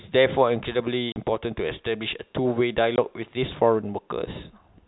therefore incredibly important to establish A two way dialogue with these foreign workers